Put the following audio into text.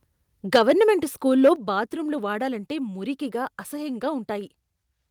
Government స్కూల్లో బాత్రూంలు వాడాలంటే మురికిగా, అసహ్యంగా ఉంటాయి.